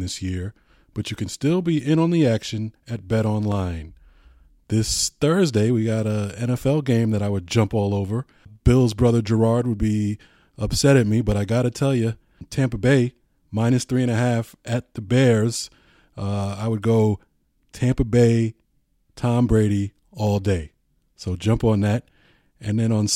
this year, but you can still be in on the action at Bet Online. This Thursday, we got a NFL game that I would jump all over. Bill's brother Gerard would be upset at me, but I got to tell you, Tampa Bay minus three and a half at the Bears. Uh, I would go Tampa Bay, Tom Brady all day. So jump on that. And then on